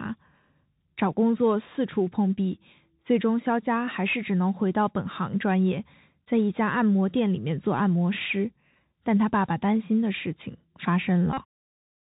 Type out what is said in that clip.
他。找工作四处碰壁，最终肖佳还是只能回到本行专业，在一家按摩店里面做按摩师。但他爸爸担心的事情发生了。